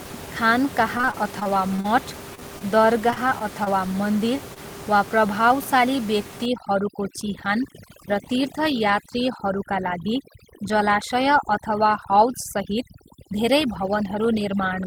खानकाह अथवा मठ, दरगाह अथवा मन्दिर वा प्रभावशाली व्यक्तिहरूको चिहान र तीर्थयात्रीहरूका लागि जलाशय अथवा हौजसहित धेरै भवनहरू निर्माण गरे।